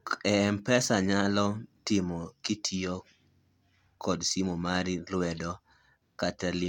e mpesa inyalo tim kitiyo kod simu mar lwedo kata